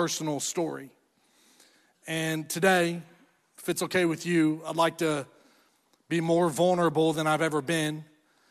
personal story. And today, if it's okay with you, I'd like to be more vulnerable than I've ever been